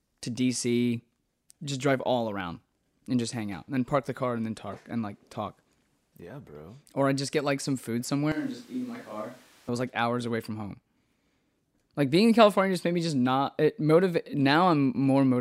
to DC, just drive all around and just hang out, and then park the car and then talk and like talk. Yeah, bro. Or I'd just get like some food somewhere and just eat in my car that was like hours away from home. Like being in California just made me just not it motivate now I'm more